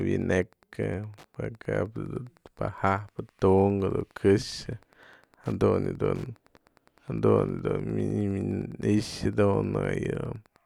wyënëkë, pakaba pa jäjpë tunkë du këxë jadun yë dun, jadun yë dun i'ixä dun, në